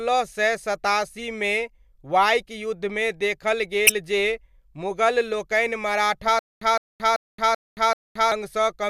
सय सतासीमे वाइक युद्धमे देखल गेल जे मुगललोकनि मराठा ढङ्ग सँ